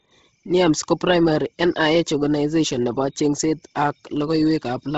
NIAMS ko primary NIH organization nebo cheng'seet ak logoywek ab